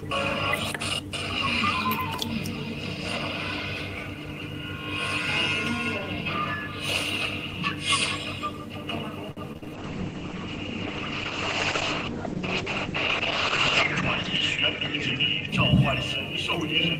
之力召唤神兽也人